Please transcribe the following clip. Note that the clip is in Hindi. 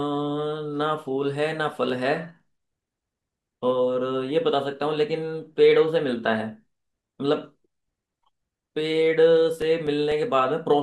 ना फूल है ना फल है और ये बता सकता हूँ लेकिन पेड़ों से मिलता है मतलब पेड़ से मिलने के बाद में